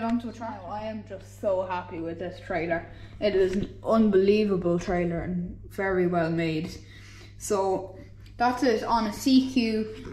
onto a trial. I am just so happy with this trailer. It is an unbelievable trailer and very well made. So that's it on a Siku